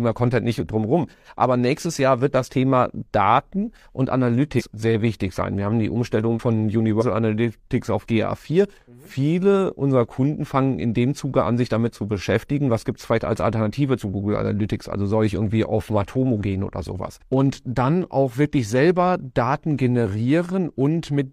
Thema Content nicht drum Aber nächstes Jahr wird das Thema Daten und Analytics sehr wichtig sein. Wir haben die Umstellung von Universal Analytics auf GA4. Mhm. Viele unserer Kunden fangen in dem Zuge an, sich damit zu beschäftigen, was gibt es vielleicht als Alternative zu Google Analytics, also soll ich irgendwie auf auf gehen oder sowas. Und dann auch wirklich selber Daten generieren und mit